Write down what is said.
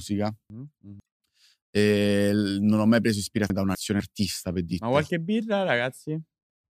musica. Mm-hmm. E non ho mai preso ispirazione da un artista per dire. Ma qualche birra, ragazzi?